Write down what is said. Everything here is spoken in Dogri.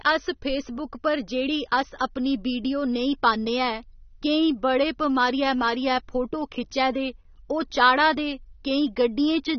अस फेसबुक पर जेह्‌ड़ी अस अपनी बिडियो नेईं पान्ने ऐ केईं बड़े प मारियै मारियै फोटो खिच्चै दे ओह् चाढ़ा दे केई गड्डियें च